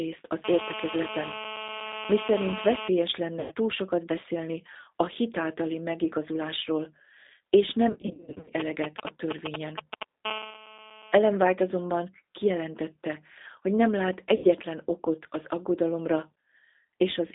részt az értekezleten, miszerint veszélyes lenne túl sokat beszélni a hitáltali megigazulásról, és nem időzni eleget a törvényen. Ellen White azonban kijelentette, hogy nem lát egyetlen okot az aggodalomra, és az